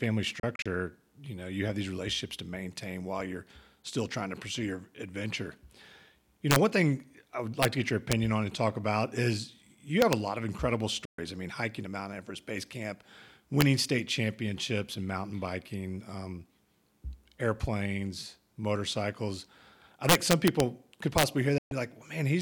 family structure. You know, you have these relationships to maintain while you're still trying to pursue your adventure. You know, one thing I would like to get your opinion on and talk about is you have a lot of incredible stories. I mean, hiking to Mount Everest Base Camp, winning state championships in mountain biking, um, airplanes, motorcycles. I think some people could possibly hear that be like, man, he's